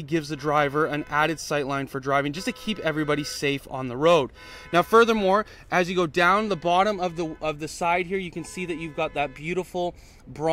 gives the driver an added sight line for driving just to keep everybody safe on the road. Now, furthermore, as you go down the bottom of the, of the side here, you can see that you've got that beautiful